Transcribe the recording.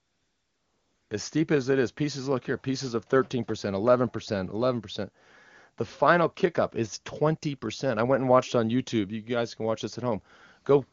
as steep as it is, pieces look here, pieces of 13%, 11%, 11%. The final kick up is 20%. I went and watched on YouTube. You guys can watch this at home. Go